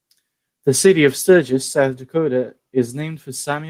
The city of Sturgis, South Dakota, is named for Samuel